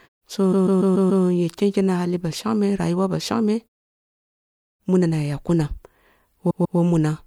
nyer ken kene hali ba shangme rayuwa ba shangme mu nana ya yak ku nam woh munam